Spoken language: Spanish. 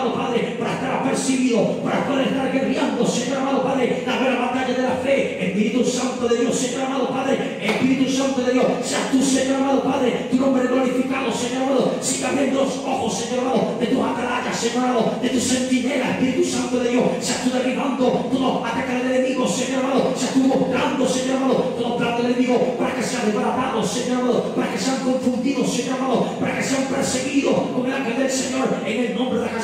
amado Padre, para estar apercibido, para poder estar guerreando, Señor amado Padre, la gran batalla de la fe. Espíritu Santo de Dios, Señor amado Padre, Espíritu Santo de Dios, seas tú, Señor amado Padre, tu nombre glorificado, Señor amado, si también los ojos, Señor amado, de tus atalayas, Señor amado, de tus sentinelas, Espíritu Santo de Dios, seas tú derribando todo ataque del enemigo, Señor amado, seas tú mostrando, Señor amado, todo para que sean desbaratados, Señor amado, para que sean confundidos, Señor amado, para que sean perseguidos con el ángel del Señor, en el nombre de